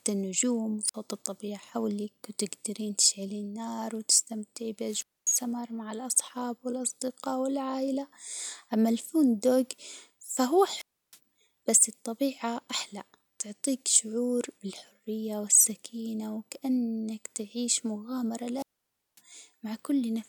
النجوم وصوت الطبيعة حولك، وتقدرين تشعلين نار، وتستمتعي السمر مع الأصحاب والأصدقاء والعائلة، أما الفندج فهو بس الطبيعة أحلي، تعطيك شعور بالحرية والسكينة وكأنك تعيشي مغامرة لا مع كل